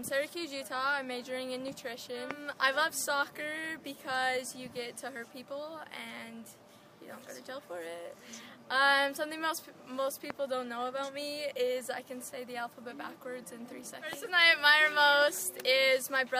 Syracuse, Utah. I'm majoring in nutrition. Um, I love soccer because you get to hurt people and you don't go to jail for it. Um, something most most people don't know about me is I can say the alphabet backwards in three seconds. The person I admire most is my